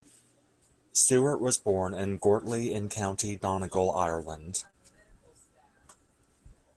Stewart was born in Gortlea in County Donegal, Ireland.